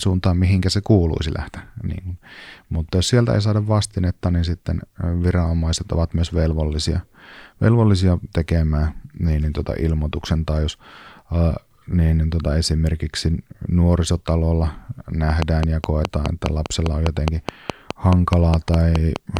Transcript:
suuntaan, mihinkä se kuuluisi lähteä. Niin. Mutta jos sieltä ei saada vastinetta, niin sitten viranomaiset ovat myös velvollisia, velvollisia tekemään niin, niin tota ilmoituksen tai jos ää, niin, niin tota esimerkiksi nuorisotalolla nähdään ja koetaan, että lapsella on jotenkin hankalaa tai